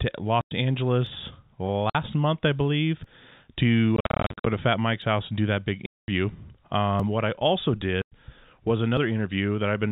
to Los Angeles last month, I believe, to uh, go to Fat Mike's house and do that big interview. Um, what I also did was another interview that I've been